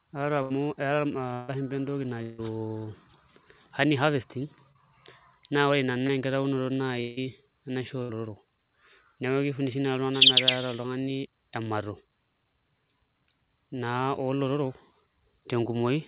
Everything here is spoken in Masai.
Aata amu eeta ee ilashumba entoki najo honey harvesting naa ore ina naa enkitaunoto naai enaisho oolotorrok, neeku kifundishai naai iltung'anka metaa keeta oltung'ani emato naa oolotorok tenkumoi